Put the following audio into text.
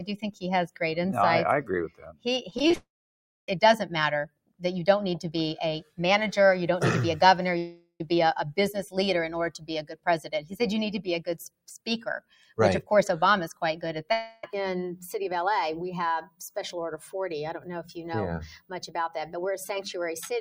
do think he has great insight. No, I, I, agree with that. He he it doesn't matter that you don't need to be a manager, you don't need to be a governor, you to be a, a business leader in order to be a good president. He said you need to be a good speaker, right. which of course Obama is quite good at that. In City of LA, we have Special Order 40. I don't know if you know yeah. much about that, but we're a sanctuary city,